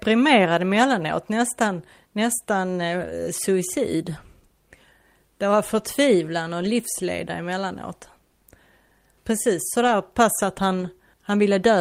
deprimerad emellanåt, nästan, nästan eh, suicid. Det var förtvivlan och livsleda emellanåt. Precis sådär pass att han han ville dö